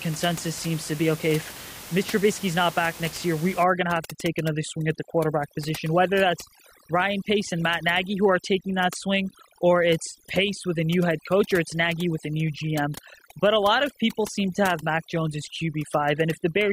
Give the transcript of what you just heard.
consensus seems to be okay, if Mitch Trubisky's not back next year, we are going to have to take another swing at the quarterback position, whether that's Ryan Pace and Matt Nagy who are taking that swing, or it's Pace with a new head coach, or it's Nagy with a new GM. But a lot of people seem to have Mac Jones as QB5. And if the Bears